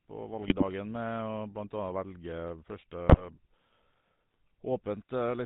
på valgdagen med å blant anna velge første åpent